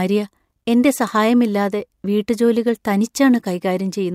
ഭാര്യ എന്‍റെ സഹായമില്ലാതെ വീട്ടുജോലികൾ തനിച്ചാണ് കൈകാര്യം ചെയ്യുന്നത്.